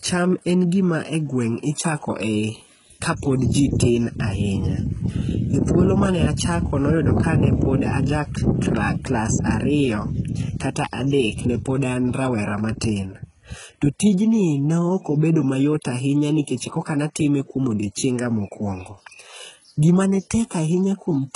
cham en gima e gweng' ichako e kapod ji tin ahinya. E thuolo mane achako ne oyudo kane pod aja klas ariyo kata adek, ne pod an rawera matin. To tijni nokobedo mayot ahinya nikech koka natime kuom odiochienga mokwongo. Gima netek ahinya kuom